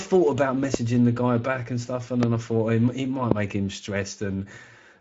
thought about messaging the guy back and stuff, and then I thought it, it might make him stressed, and